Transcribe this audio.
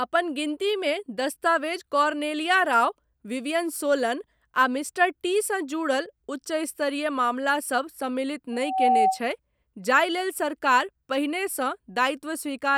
अपन गिनतीमे, दस्तावेज़ कॉर्नेलिया राउ, विवियन सोलन आ 'मिस्टर टी' सँ जुड़ल उच्चस्तरीय मामलासभ सम्मिलित नहि कयने छै जाहि लेल सरकार पहिने सँ दायित्व स्वीकार